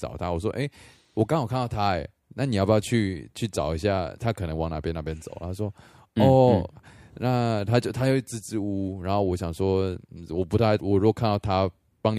找他。”我说：“哎，我刚好看到他，哎，那你要不要去去找一下？他可能往哪边哪边走？”他说：“哦，那他就他又支支吾吾。”然后我想说：“我不太我如果看到他。”帮